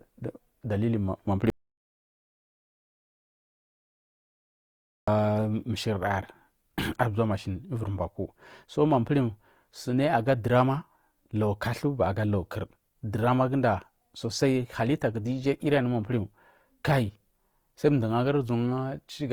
dalili mafubwu aga mishikirdayar ar bza mashin ivir baku dun manpihiu sugu aga dunama lau kathu aga lau kur duramaguda lalita sosai du iju ayiri anu manpuhu kai sai mdu kura uzun kura